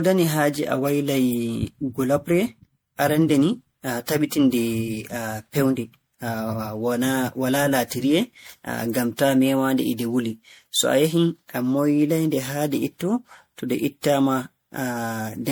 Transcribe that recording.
woodani haaje a waylay gulafre, arannde ni, tabitin nde feewnde, walaa laatiriye. Ngam taa meemaande e nde wuli. So a yahii a moylay-nde haa nde ittoo, to nde ittaama nden